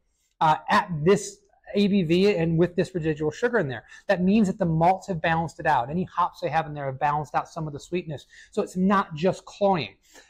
uh, at this ABV and with this residual sugar in there. That means that the malts have balanced it out. Any hops they have in there have balanced out some of the sweetness. So it's not just cloying.